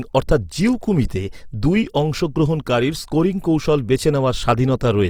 অর্থাৎ jiyu kumite দুই অংশগ্রহণকারীর স্কোরিং কৌশল বেছে নেওয়ার স্বাধীনতা